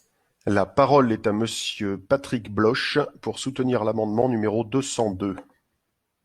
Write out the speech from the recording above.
La parole est à Monsieur Patrick Bloche, pour soutenir l’amendement numéro deux cent deux.